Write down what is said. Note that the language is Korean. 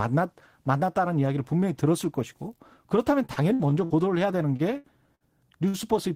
만났 만났다는 이야기를 분명히 들었을 것이고 그렇다면 당연히 먼저 보도를 해야 되는 게 뉴스버스